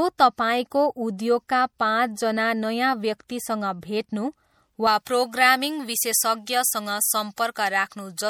तपाईँको उद्योगका पाँचजना नयाँ व्यक्तिसँग भेट्नु वा प्रोग्रामिङ विशेषज्ञसँग सम्पर्क राख्नु